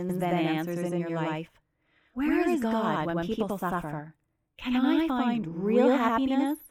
than answers in your life? Where is God when people suffer? Can I find real happiness?